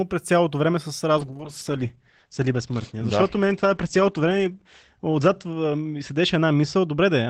през цялото време с разговор с Али. С Али Безсмъртния. Защото да. мен това е през цялото време отзад ми седеше една мисъл, добре да е,